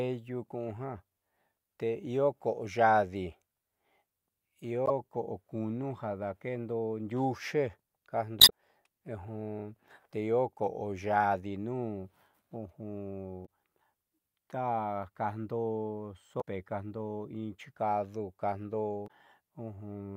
ndeeyu ku'un jan io ko'o yaadi io ko'o kuunu ja dake'endo ndiuuxe kajndo te jo ko'o yaadi nuu ta kajndo sope kajndo in chikada kajndo